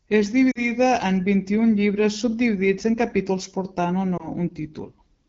És dividida en vint-i-un llibres subdividits en capítols portant o no un títol.